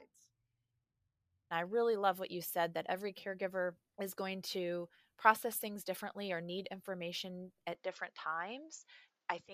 I really love what you said that every caregiver is going to process things differently or need information at different times. I think